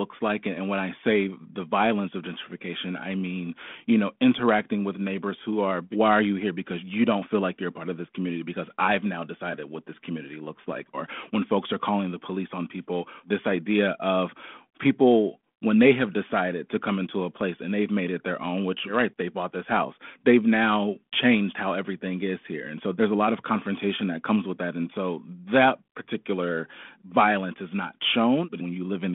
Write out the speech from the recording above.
looks like. And when I say the violence of gentrification, I mean, you know, interacting with neighbors who are, why are you here? Because you don't feel like you're part of this community because I've now decided what this community looks like. Or when folks are calling the police on people, this idea of people when they have decided to come into a place and they've made it their own, which you're right, they bought this house. They've now changed how everything is here. And so there's a lot of confrontation that comes with that. And so that particular violence is not shown. But when you live in